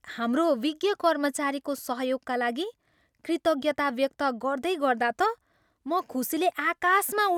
हाम्रो विज्ञ कर्मचारीको सहयोगका लागि कृतज्ञता व्यक्त गर्दैगर्दा त म खुसीले आकाशमा